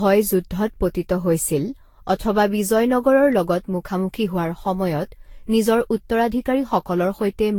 হয় যুদ্ধত পতিত হৈছিল অথবা বিজয়নগৰৰ লগত মুখামুখী হোৱাৰ সময়ত নিজৰ উত্তৰাধিকাৰীসকলৰ সৈতে